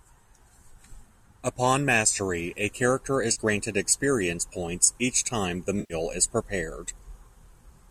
Upon mastery, a character is granted experience points each time the meal is prepared.